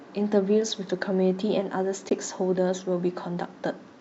interviews with the community and other will be conducted